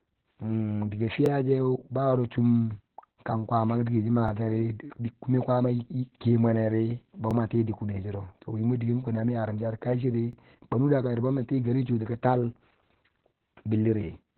dike fiya cheu bawo churum kan kwaama dike cho matiyeri, kume kwaama kiye mweneri boumatiti kume churo. to wi mur dike yama yarumcho kashere, mi kwanu da ga ri yila bomi ti gari yo kange chi chuti kital billiri